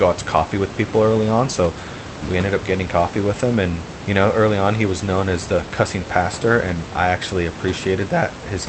go out to coffee with people early on, so mm. we ended up getting coffee with him and. You know, early on he was known as the cussing pastor, and I actually appreciated that his